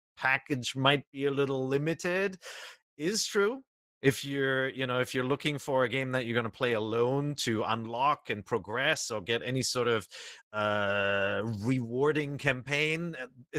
package might be a little limited is true if you're you know if you're looking for a game that you're going to play alone to unlock and progress or get any sort of uh rewarding campaign uh,